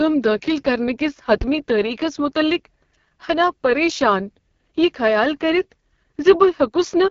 دٲخل کرنہٕ کس حتمی تٲریخس متعلق ہنا پریشان یہ خیال کٔرتھ ز بہٕ ہیوٚکس